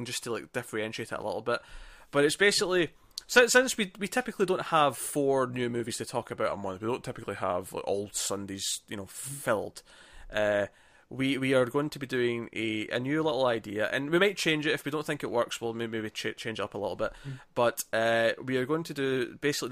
just to like differentiate it a little bit, but it's basically since, we, we typically don't have four new movies to talk about a month, we don't typically have like, all Sundays, you know, mm-hmm. filled. Uh, we we are going to be doing a, a new little idea, and we might change it if we don't think it works. We'll maybe ch- change it up a little bit, mm. but uh, we are going to do basically